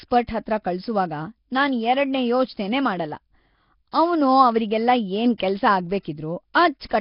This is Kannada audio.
ಎಕ್ಸ್ಪರ್ಟ್‌ ಹತ್ರ ಕಳ್ಸುವಾಗ ನಾನ್‌ ಎರಡ್ನೇ ಯೋಚ್ನೆನೇ ಮಾಡಲ್ಲ, ಅವ್ನು ಅವ್ರಿಗೆಲ್ಲ ಏನ್‌ ಕೆಲ್ಸ ಆಗ್ಬೇಕಿದ್ರೂ ಅಚ್ಚ್‌ಕಟ್ಟಾಗ್